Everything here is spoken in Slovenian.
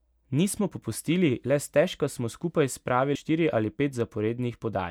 Nismo popustili, le stežka smo skupaj spravili štiri ali pet zaporednih podaj.